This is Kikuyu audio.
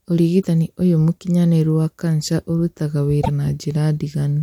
Ũrigitaniũyũ mũkinyanĩrũwa kanja ũrutaga wĩra na njĩra ndiganũ